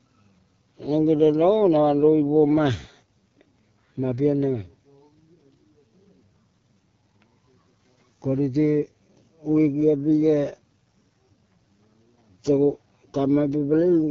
Neng geniong rong ona mandrovi poma-a, ma piel nenga. Konete vipi ong pinge tong kam mampe peleing